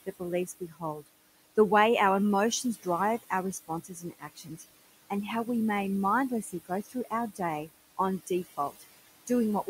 the beliefs we hold, the way our emotions drive our responses and actions, and how we may mindlessly go through our day on default, doing what